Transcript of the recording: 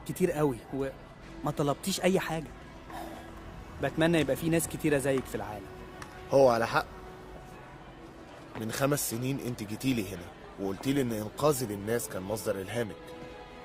كتير قوي وما طلبتيش اي حاجه بتمنى يبقى في ناس كتيره زيك في العالم هو على حق من خمس سنين انت جيتيلي هنا وقلتيلي ان انقاذي للناس كان مصدر الهامك